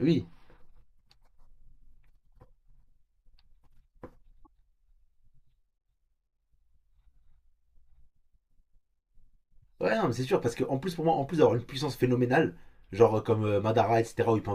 oui. Ouais, non, mais c'est sûr, parce que en plus, pour moi, en plus d'avoir une puissance phénoménale, genre euh, comme euh, Madara, etc., où il peut